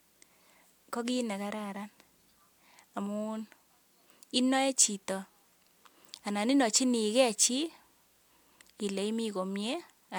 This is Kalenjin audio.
ko kiit ne kararan amun inoe chito anan inochinige chi ile imi komyee